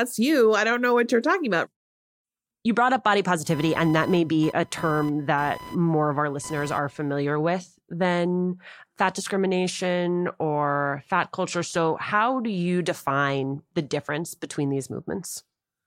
That's you. I don't know what you're talking about. You brought up body positivity, and that may be a term that more of our listeners are familiar with than fat discrimination or fat culture. So, how do you define the difference between these movements?